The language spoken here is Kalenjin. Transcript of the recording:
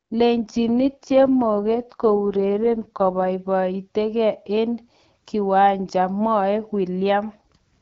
�Lechinet chemoget keureren kepaipaitke eng kiwancha� mwae Willian.